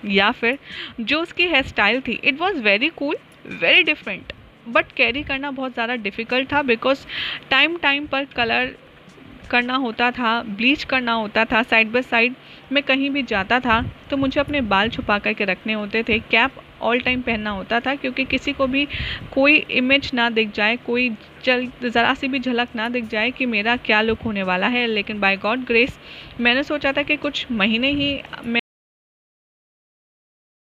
या फिर जो उसकी हेयर स्टाइल थी it was very cool very different but carry करना बहुत ज़्यादा डिफ़िकल्ट था बिकॉज टाइम टाइम पर कलर करना होता था ब्लीच करना होता था साइड बाय साइड मैं कहीं भी जाता था तो मुझे अपने बाल छुपा करके रखने होते थे कैप ऑल टाइम पहनना होता था क्योंकि किसी को भी कोई इमेज ना दिख जाए कोई चल ज़रा सी भी झलक ना दिख जाए कि मेरा क्या लुक होने वाला है लेकिन बाय गॉड ग्रेस मैंने सोचा था कि कुछ महीने ही मैं